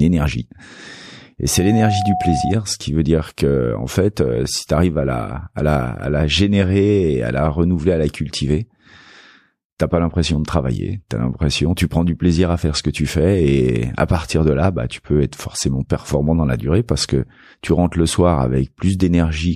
énergie. Et c'est l'énergie du plaisir, ce qui veut dire que, en fait, euh, si tu arrives à la, à la, à la générer et à la renouveler, à la cultiver, t'as pas l'impression de travailler. T'as l'impression, tu prends du plaisir à faire ce que tu fais et à partir de là, bah, tu peux être forcément performant dans la durée parce que tu rentres le soir avec plus d'énergie